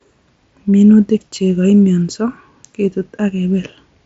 Minutik che kaimionso ketut akebel